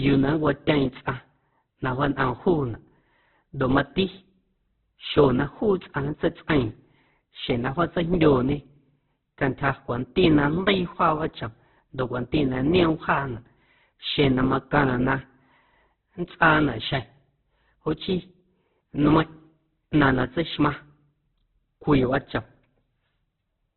yuu na nncwatyeeⁿ na wjaañꞌoom juunaꞌ ndoꞌ mati xjo na juu tsꞌaⁿ nntseitsꞌeiiⁿ xjeⁿ na wjaatseijndyooñe cantyja cwanti na jndeii wjaa wꞌaachom ndoꞌ cwanti na nioom wjaanaꞌ xeⁿ na macaⁿnaꞌ na nntsꞌaanaꞌ xjeⁿ joꞌ chii nmeiⁿꞌ ꞌnaⁿ na tseixmaⁿ cwii wꞌaachom.